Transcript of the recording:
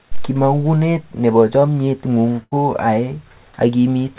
kamangunet nebo chamiet ng'un ko ae agimit